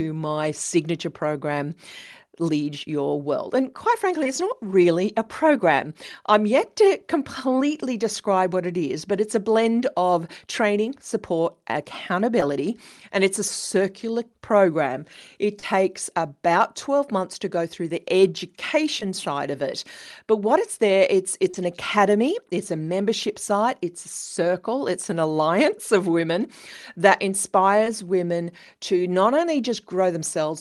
my signature program Lead Your World. And quite frankly, it's not really a program. I'm yet to completely describe what it is, but it's a blend of training, support, accountability, and it's a circular program. It takes about 12 months to go through the education side of it. But what it's there, it's it's an academy, it's a membership site, it's a circle, it's an alliance of women that inspires women to not only just grow themselves